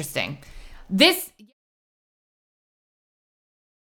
Interesting. This yesterday, if you didn't know, there was